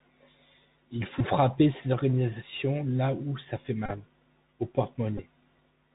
Il faut frapper ces organisations là où ça fait mal, au porte-monnaie.